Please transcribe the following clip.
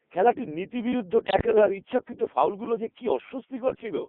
খেলাটির নীতিবিরুদ্ধ ট্যাকল আর ইচ্ছাকৃত ফাউলগুলো যে কী অস্বস্তিকর ছিল।